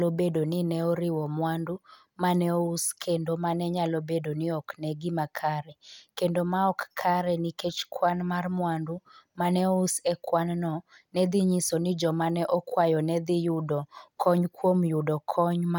bedo ni ne oriwo mwandu ma ne ous kendo mano nyalo bedo ni ok en gima kare kendo ma ok kare nikech kwan mar mwandu ma ne ous e kwanno ne dhi nyiso ni joma ne okwayo ne dhi yudo kony kuom yudo kony